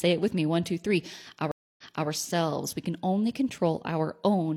Say it with me. One, two, three. Ourselves. We can only control our own